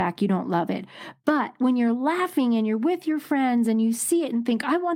back, you don't love it. But when you're laughing and you're with your friends and you see it and think, I want